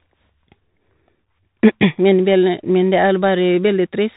men velne Men det er bare veldig trist